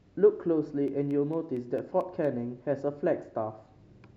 look closely and you'll notice that Fort Canning has a flagstaff